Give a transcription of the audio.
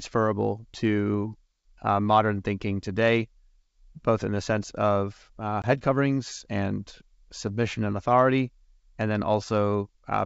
transferable to uh, modern thinking today both in the sense of uh, head coverings and submission and authority, and then also uh,